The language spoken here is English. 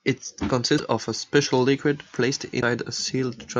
It consisted of a special liquid placed inside a sealed